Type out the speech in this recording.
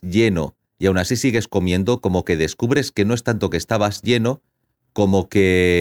lleno y aún así sigues comiendo, como que descubres que no es tanto que estabas lleno, como